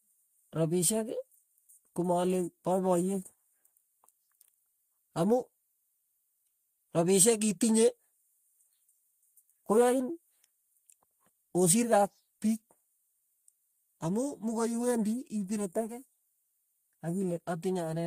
rapishek komaale paipaiyet, amu rapishek itinye koyain osirkei ak pik amu muu koi iwendi ipire tegee akile atinye